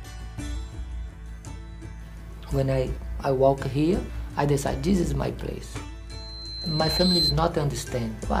When I, I walk here, I decide this is my place. My family does not understand why,